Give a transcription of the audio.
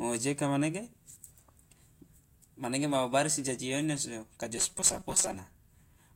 ngoujeka manege mababarisi jaje ino so kajosposa posana